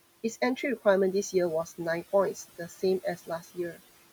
its entry requirement this year was nine points the same as last year